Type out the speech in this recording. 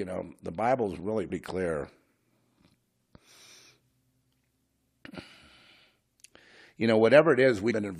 know, the Bible's really pretty clear. You know, whatever it is we've been